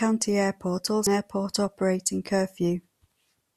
County Airport also airport operating curfew.